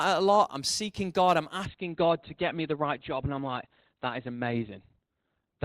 it a lot. I'm seeking God. I'm asking God to get me the right job." And I'm like, "That is amazing.